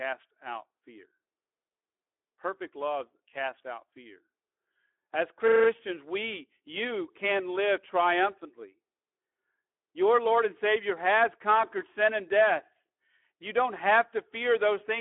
casts out fear. Perfect love casts out fear. As Christians, we, you, can live triumphantly. Your Lord and Savior has conquered sin and death. You don't have to fear those things